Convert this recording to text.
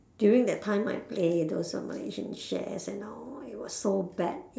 during that time I play those uh malaysian share you know it was so bad